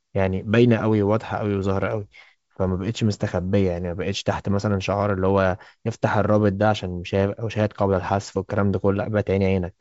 يعني باينه قوي واضحه قوي وظاهره قوي فما بقتش مستخبيه يعني ما بقتش تحت مثلا شعار اللي هو يفتح الرابط ده عشان مشاهد او شاهد قبل الحذف والكلام ده كله لا بقت عيني عينك